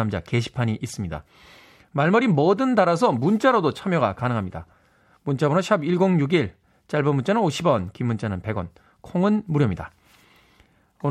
남자 게시판이 있습니다. 말머리 뭐든 달아서 문자로도 참여가 가능합니다. 문자번호 샵 1061, 짧은 문자는 50원, 긴 문자는 100원, 콩은 무료입니다.